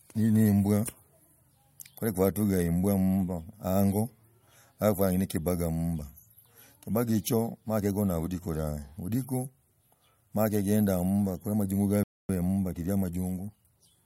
na imbwa, kwali kwatuga imbusa mmba ango, afwanans ne kibaka mmumba amagechua, emala gikona butiku dabe. Budiku mala kagendo mumba kulwa amajungugab muumba kitie amajungu